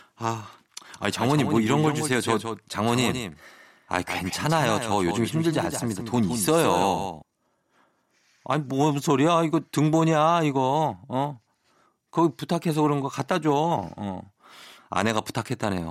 아, 아니 장모님 뭐 이런 걸 주세요. 저 장모님, 아 괜찮아요. 저 요즘 힘들지 않습니다. 돈 있어요. 아니 뭔 소리야? 이거 등본이야 이거. 어. 거기 부탁해서 그런 거 갖다 줘. 어. 아내가 부탁했다네요.